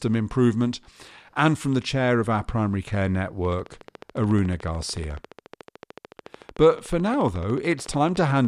improvement, and from the chair of our primary care network, Aruna Garcea. But for now, though, it's time to hand